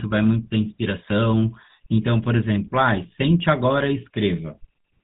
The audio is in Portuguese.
vai muito da inspiração. Então, por exemplo, ai, sente agora e escreva.